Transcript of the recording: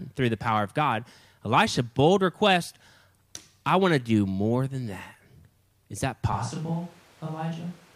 through the power of God. Elisha bold request, I want to do more than that. Is that possible, Elijah?